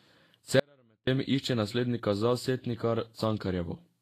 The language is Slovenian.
medtem išče naslednika za Setnikar Cankarjevo.